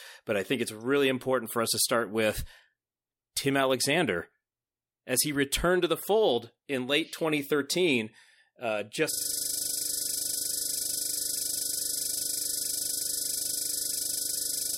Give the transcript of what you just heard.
But I think it's really important for us to start with Tim Alexander as he returned to the fold in late 2013, uh, just